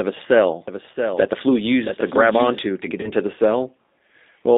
of a cell that the flu uses to grab onto to get into the cell. Well,